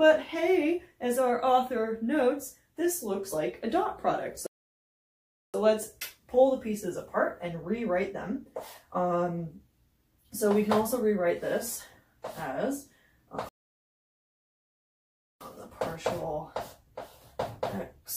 but hey, as our author notes, this looks like a dot product. So let's pull the pieces apart and rewrite them. Um, so we can also rewrite this as uh, the partial x,